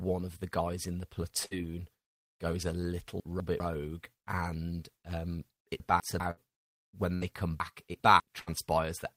one of the guys in the platoon goes a little bit rogue. And um, it's about when they come back, it transpires that